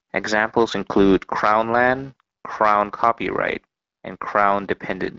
Examples include Crown land, Crown copyright, and Crown Dependencies.